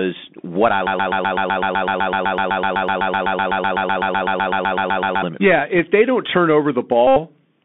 was what I limit. Yeah, if they don't turn over the ball